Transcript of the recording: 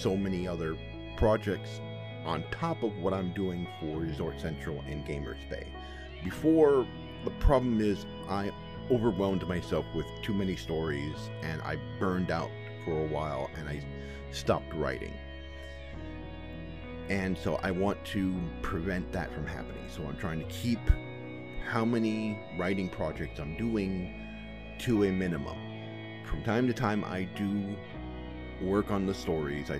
many other projects on top of what I'm doing for Zorch Central and Gamers Bay. Before, the problem is I overwhelmed myself with too many stories and I burned out for a while and I stopped writing. And so I want to prevent that from happening. So I'm trying to keep how many writing projects I'm doing to a minimum. From time to time, I do work on the stories. I